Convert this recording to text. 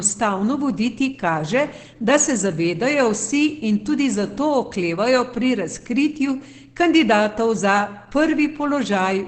enostavno voditi, kaže, da se zavedajo vsi in tudi zato oklevajo pri razkritju kandidatov za prvi položaj